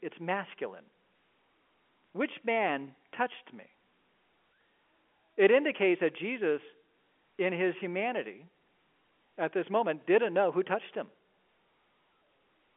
it's masculine. Which man touched me? It indicates that Jesus, in his humanity, at this moment, didn't know who touched him.